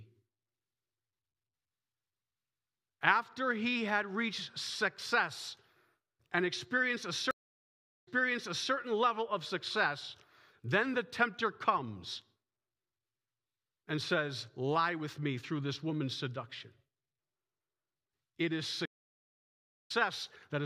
After he had reached success and experienced a certain level of success, then the tempter comes and says, Lie with me through this woman's seduction. It is success that